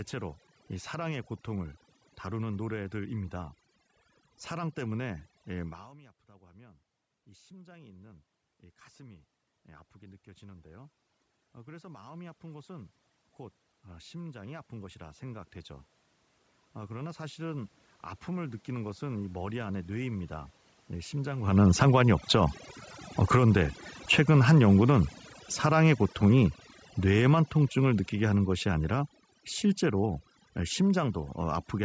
대체로 이 사랑의 고통을 다루는 노래들입니다. 사랑 때문에 예, 마음이 아프다고 하면 이 심장이 있는 이 가슴이 예, 아프게 느껴지는데요. 아, 그래서 마음이 아픈 것은 곧 아, 심장이 아픈 것이라 생각되죠. 아, 그러나 사실은 아픔을 느끼는 것은 이 머리 안의 뇌입니다. 예, 심장과는 상관이 없죠. 어, 그런데 최근 한 연구는 사랑의 고통이 뇌에만 통증을 느끼게 하는 것이 아니라 실제로 심장도 어, 아프게